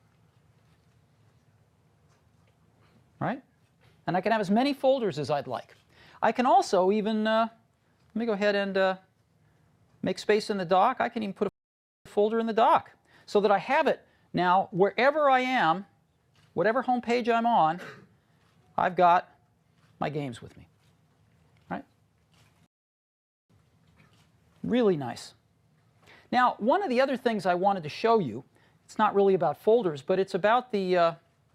Right? And I can have as many folders as I'd like. I can also even, uh, let me go ahead and uh, make space in the dock. I can even put a folder in the dock so that I have it now wherever I am, whatever home page I'm on, I've got my games with me. Right? Really nice. Now, one of the other things I wanted to show you, it's not really about folders, but it's about the uh,